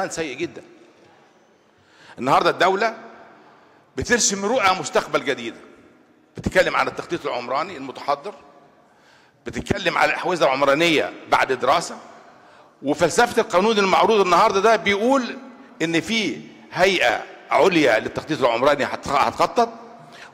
سيء جدا النهارده الدوله بترسم رؤى مستقبل جديده بتتكلم عن التخطيط العمراني المتحضر بتتكلم على الاحوزه العمرانيه بعد دراسه وفلسفه القانون المعروض النهارده ده بيقول ان في هيئه عليا للتخطيط العمراني هتخطط